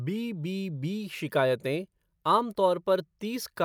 BBB शिकायतें आम तौर पर तीस